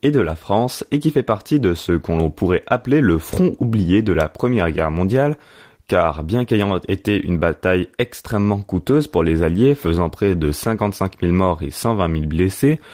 et de la France et qui fait partie de ce qu'on pourrait appeler le front oublié de la Première Guerre mondiale, car bien qu'ayant été une bataille extrêmement coûteuse pour les Alliés, faisant près de 55 000 morts et 120 000 blessés,